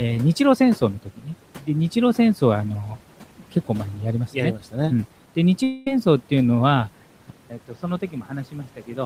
えー、日露戦争の時ねで日露戦争はあの結構前にやりましたね。やりましたね、うん、で日戦争っていうのはえーと、その時も話しましたけど